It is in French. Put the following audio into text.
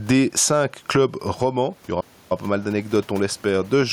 des cinq clubs romans. Il y aura pas mal d'anecdotes, on l'espère, de